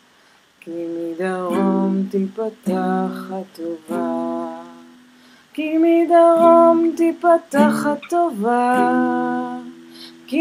כי מדרום תיפתח הטובה. כי מדרום תיפתח הטובה, כי